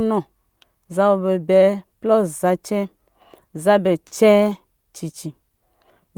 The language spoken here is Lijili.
runɔ, zabɛ abɛɛ plɔ zacɛ, zabɛ acɛɛ